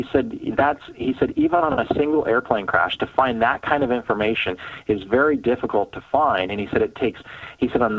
said that's he said even on a single airplane crash to find that kind of information is very difficult to find, and he said it takes he said on a